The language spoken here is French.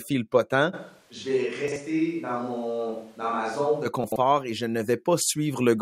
file pas tant je vais rester dans, mon, dans ma zone de confort et je ne vais pas suivre le